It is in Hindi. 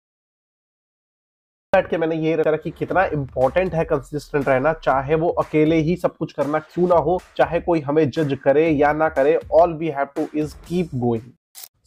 बैठ के मैंने ये रियलाइज करा कि कितना इंपॉर्टेंट है कंसिस्टेंट रहना चाहे वो अकेले ही सब कुछ करना क्यों ना हो चाहे कोई हमें जज करे या ना करे all we have to is keep going